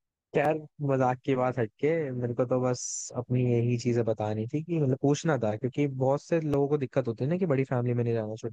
यार मजाक की बात हटके मेरे को तो बस अपनी यही चीजें बतानी थी कि मतलब पूछना था क्योंकि बहुत से लोगों को दिक्कत होती है ना कि बड़ी फैमिली में नहीं रहना छोटी